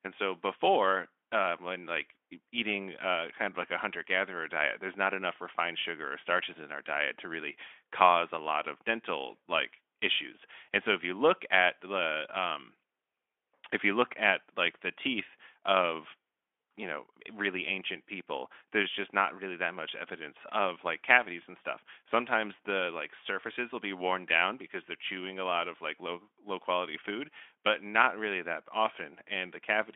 and so before uh, when like eating uh, kind of like a hunter gatherer diet, there's not enough refined sugar or starches in our diet to really cause a lot of dental like issues. And so if you look at the um, if you look at like the teeth of you know really ancient people there's just not really that much evidence of like cavities and stuff sometimes the like surfaces will be worn down because they're chewing a lot of like low low quality food but not really that often and the cavities